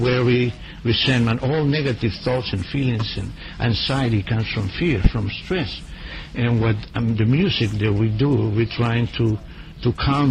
worry, resentment, all negative thoughts and feelings and anxiety comes from fear, from stress. And what um, the music that we do, we're trying to to calm